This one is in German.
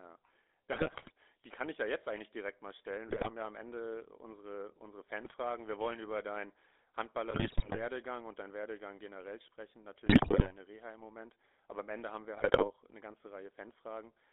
Ja da, die kann ich ja jetzt eigentlich direkt mal stellen. Wir haben ja am Ende unsere, unsere Fanfragen. Wir wollen über deinen handballerischen Werdegang und deinen Werdegang generell sprechen, natürlich über deine Reha im Moment. Aber am Ende haben wir halt auch eine ganze Reihe Fanfragen.